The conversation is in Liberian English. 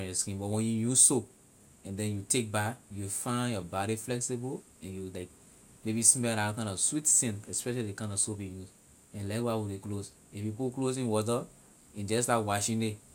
your skin but when you use soap and then you take bath you will find your body flexible and you will like maybe smell la kind na sweet scent especially ley kind na soap you use and likewise with ley clothes when you just put clothes in water and start washing it